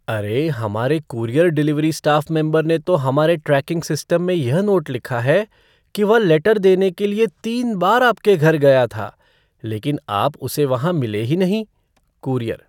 अरे, हमारे courier delivery staff member ने तो हमारे ट्रैकिंग सिस्टम में यह नोट लिखा है कि वह लेटर देने के लिए तीन बार आपके घर गया था, लेकिन आप उसे वहां मिले ही नहीं। कूरियर